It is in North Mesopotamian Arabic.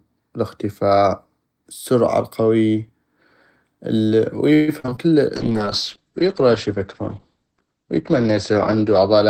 والاختفاء والسرعة القويي ويفهم كل الناس ويقرا اش افكرون ويتمنى اصيغ عندو عضلات